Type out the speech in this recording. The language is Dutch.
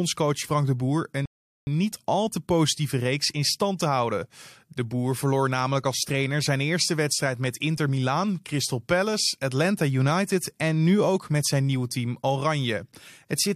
bondscoach Frank de Boer een niet al te positieve reeks in stand te houden. De Boer verloor namelijk als trainer zijn eerste wedstrijd met Inter Milaan, Crystal Palace, Atlanta United en nu ook met zijn nieuwe team Oranje. Het zit